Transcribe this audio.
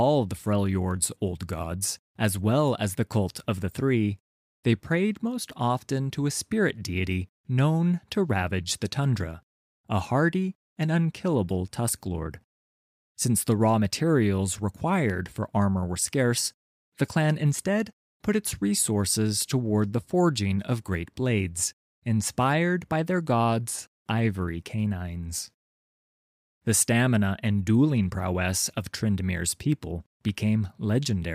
all the Freljord's old gods, as well as the cult of the Three, they prayed most often to a spirit deity known to ravage the tundra, a hardy and unkillable tusk lord. Since the raw materials required for armor were scarce, the clan instead put its resources toward the forging of great blades, inspired by their god's ivory canines. The stamina and dueling prowess of Tryndamere's people became legendary.